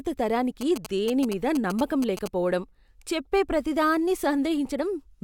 తరానికి దేనిమీదా నమ్మకం లేకపోవడం, చెప్పే ప్రతిదాన్ని సందేహించటం